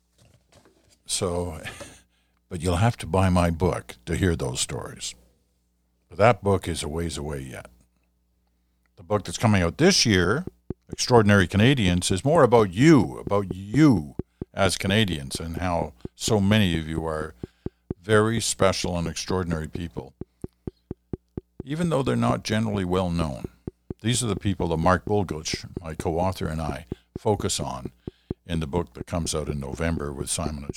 so But you'll have to buy my book to hear those stories. But that book is a ways away yet. The book that's coming out this year, Extraordinary Canadians, is more about you, about you as Canadians, and how so many of you are very special and extraordinary people, even though they're not generally well known. These are the people that Mark Bulgutch, my co-author, and I focus on in the book that comes out in November with Simon and